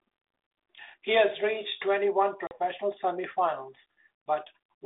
He has reached twenty-one professional semi-finals, but